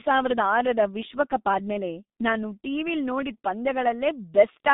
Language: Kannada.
ಸಾವಿರದ ಆರರ ವಿಶ್ವಕಪ್ ಆದ್ಮೇಲೆ ನಾನು ಟಿ.ವಿ.ಲ್‌ ನೋಡಿದ್‌ ಪಂದ್ಯಗಳಲ್ಲೇ ಬೆಸ್ಟಾಗಿತ್ತು